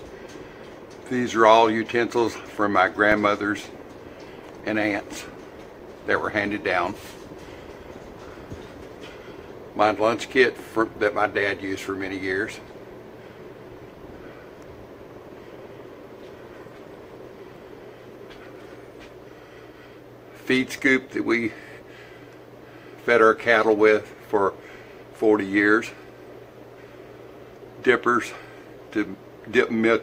These are all utensils from my grandmother's and aunts that were handed down. My lunch kit that my dad used for many years. feed scoop that we fed our cattle with for 40 years. Dippers to dip milk